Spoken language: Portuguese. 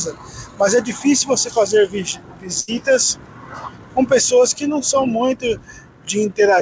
Mas é difícil você fazer visitas com pessoas que não são muito de interagir,